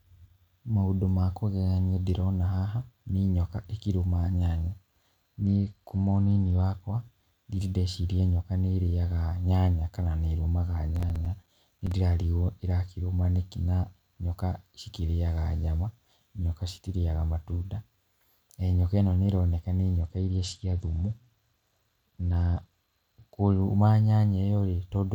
Maũndũ makũgegania ndĩrona haha nĩ nyoka ĩkĩrũma nyanya, niĩ kuma ũnini wakwa ndirĩ ndeciria nyoka nĩ ĩrĩaga nyanya, kana nĩ ĩrũmaga nyanya, ndĩrarigwo ĩrakĩrũma nĩkĩ na nyoka cikĩrĩaga nyama, nyoka citirĩaga matunda, na nyoka ĩno nĩ ĩroneka nĩ nyoka iria cia thumu, na kũrũma nyanya ĩyo rĩ tondũ